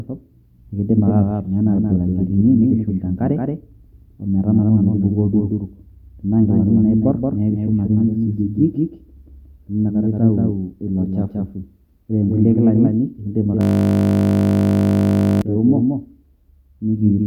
dorrop keidim ake aatushum enaa irbilang'etini nikishum te nkare ometanana ometupuku olduruk, tenaa inkilani naiborr naa akishum ake nikisujie Jiik amu nakata eitau ilo shafu ore Ingulie kilani aikidim ake tewomo nikiyutyut